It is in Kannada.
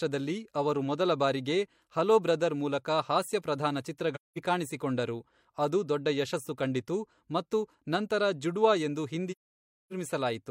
ವರ್ಷದಲ್ಲಿ, ಅವರು ಮೊದಲ ಬಾರಿಗೆ ಹಲೋ ಬ್ರದರ್ ಮೂಲಕ ಹಾಸ್ಯಪ್ರಧಾನ ಚಿತ್ರಗಳಲ್ಲಿ ಕಾಣಿಸಿಕೊಂಡರು, ಅದು ದೊಡ್ಡ ಯಶಸ್ಸು ಕಂಡಿತು, ಮತ್ತು ನಂತರ ಜುಡ್ವಾ ಎಂದು ಹಿಂದಿಯಲ್ಲಿ ಮರುನಿರ್ಮಿಸಲಾಯಿತು.